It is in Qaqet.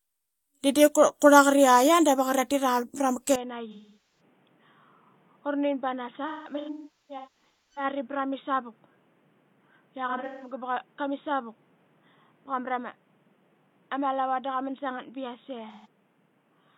de diip qurlaqari ayia dara qari ratiravit mrama kenaqi. Uranin banas da masna qanam yari ba ramit savuk yak ama rarlimga ba qamit savuk ba qamrama alau da qaman sagat ba yase.